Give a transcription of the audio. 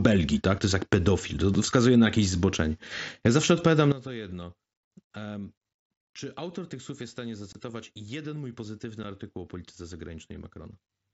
Belgii, tak? To jest jak pedofil, to wskazuje na jakieś zboczenie. Ja zawsze odpowiadam na to jedno. Um, czy autor tych słów jest w stanie zacytować jeden mój pozytywny artykuł o polityce zagranicznej Macrona?